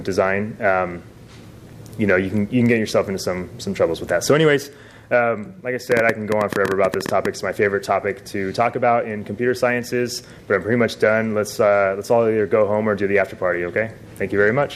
design. Um, you know, you can you can get yourself into some some troubles with that. So, anyways. Um, like I said, I can go on forever about this topic. It's my favorite topic to talk about in computer sciences, but I'm pretty much done. Let's, uh, let's all either go home or do the after party, okay? Thank you very much.